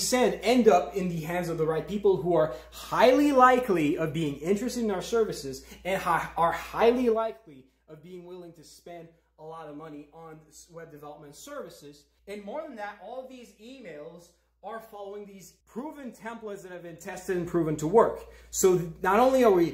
send end up in the hands of the right people who are highly likely of being interested in our services and are highly likely of being willing to spend a lot of money on web development services. And more than that, all of these emails are following these proven templates that have been tested and proven to work. So not only are we